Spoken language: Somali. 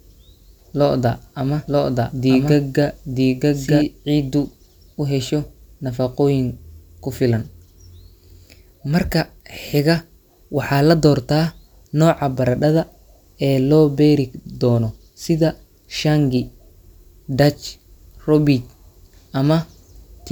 lo’da ama digaagga si ciiddu u hesho nafaqooyin ku filan. Marka xiga, waxaa la doortaa nooca baradhada ee loo beeri doono — sida Shangi, Dutch Robijn ama